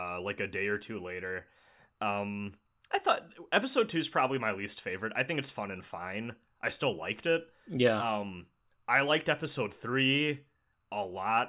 like a day or two later. Um I thought episode 2 is probably my least favorite. I think it's fun and fine. I still liked it. Yeah. Um I liked episode 3 a lot